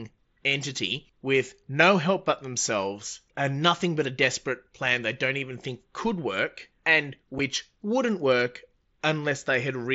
entity with no help but themselves and nothing but a desperate plan they don't even think could work and which wouldn't work unless they had